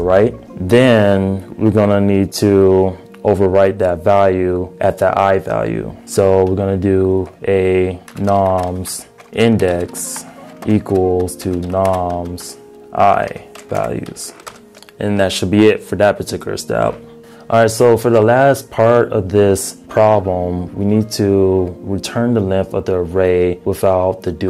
overwrite. Then we're gonna need to overwrite that value at that I value. So we're gonna do a nums index equals to nums I values. And that should be it for that particular step. All right, so for the last part of this problem, we need to return the length of the array without the